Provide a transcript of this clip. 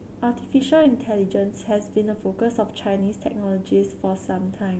artificial intelligence has been a focus of Chinese technologists for some time